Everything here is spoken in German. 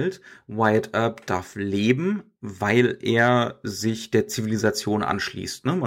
Wyatt Earp darf leben, weil er sich der Zivilisation anschließt. Ne? Man